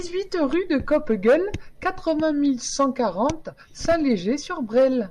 dix-huit rue de Coppegueule, quatre-vingt mille cent quarante Saint-Léger-sur-Bresle